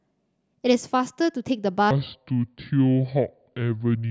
it is faster to take the bus to Teow Hock Avenue